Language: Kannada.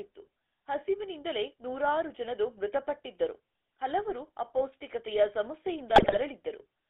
ಹಸಿವಿನಿಂದಲೇ ನೂರಾರು ಜನರು ಮೃತಪಟ್ಟಿದ್ದರು ಹಲವರು ಅಪೌಷ್ಟಿಕತೆಯ ಸಮಸ್ಯೆಯಿಂದ ನರಳಿದ್ದರು